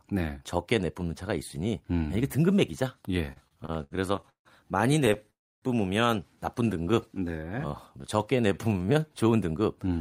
네. 적게 내뿜는 차가 있으니 음. 이게 등급 매기자. 예. 어, 그래서 많이 내뿜으면 나쁜 등급, 네. 어, 적게 내뿜으면 좋은 등급. 음.